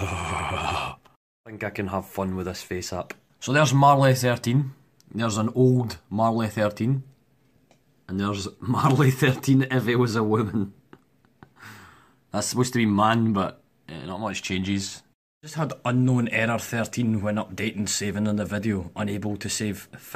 I think I can have fun with this face up. So there's Marley 13. There's an old Marley 13. And there's Marley 13 if it was a woman. That's supposed to be man, but eh, not much changes. Just had unknown error 13 when updating saving in the video, unable to save